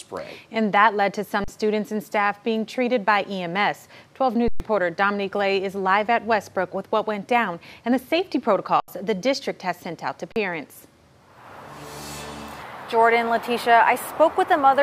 spray. And that led to some students and staff being treated by EMS. 12 News reporter Dominique Lay is live at West Brook with what went down and the safety protocols the district has sent out to parents. Jordan, Letitia, I spoke with the mother